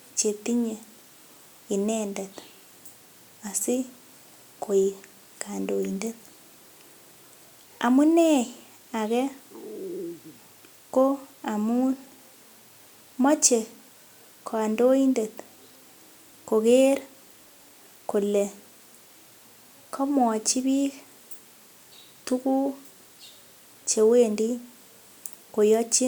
chetinye inendet asikoik kandoindet. Amunei age ko amun moche kandoindet koger kole kamwachi biik tuguk che wendi koyochin